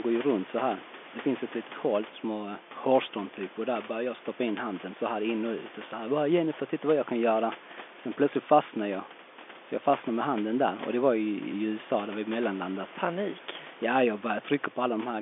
går ju runt så här. Det finns ett litet hål, små hårstrån-typ och där börjar jag stoppa in handen så här in och ut och så här. Bara, Jennifer, titta vad jag kan göra. Sen plötsligt fastnar jag. Så jag fastnade med handen där och det var i USA där vi mellanlandat. Panik? Ja, jag började trycka på alla de här